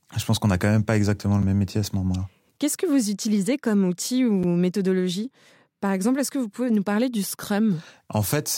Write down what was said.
je pense qu'on n'a quand même pas exactement le même métier à ce moment-là. Qu'est-ce que vous utilisez comme outil ou méthodologie Par exemple, est-ce que vous pouvez nous parler du Scrum En fait, c'est